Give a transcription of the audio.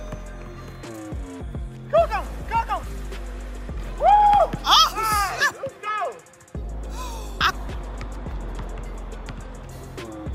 Go, go, go, go! Woo! Oh, right, go! I...